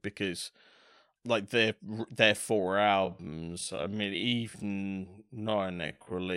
because like their their four albums, I mean even Nine